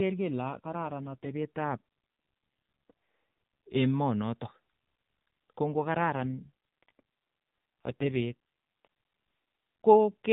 keer kele aa kararan atepet ap emonotok, ko ng'okararan atepeet ko